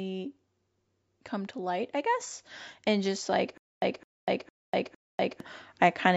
come to light, I guess. And just like I kind